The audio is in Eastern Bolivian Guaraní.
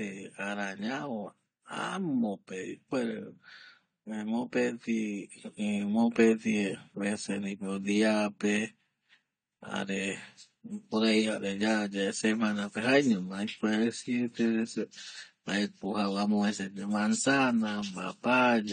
ara ñavo amope ipuere ˂hesitation˃ mopeti vece por dia pe jare jukurei yara yae semana pe jaeñoma siete vece jaeko jau amovesepe mbapaya, manzana